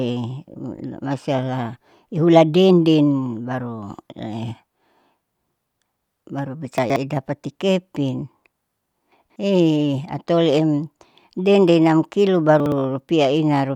masalah ihulan dendeng baru baru bisa idapati kepen ehee hatoliem dendenam kilo baru rupiah ina